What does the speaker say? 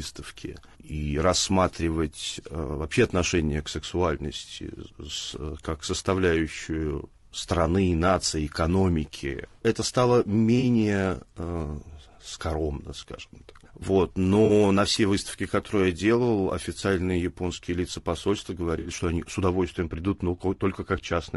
выставки и рассматривать э, вообще отношение к сексуальности с, как составляющую страны, нации, экономики, это стало менее э, скоромно, скажем так. Вот. Но на все выставки, которые я делал, официальные японские лица посольства говорили, что они с удовольствием придут, но только как частное